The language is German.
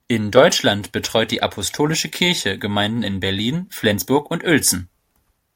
In Deutschland betreut die Apostolische Kirche Gemeinden in Berlin, Flensburg und Uelzen.